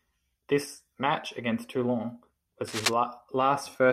This match against Toulon was his last